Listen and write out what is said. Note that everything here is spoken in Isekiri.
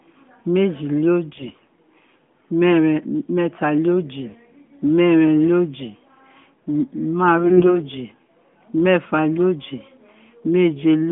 meji-le-oji, meete-le-oji, meeren-le-oji, maaru-le oji, mèèfa-le-oji, meejẹ́-le-oji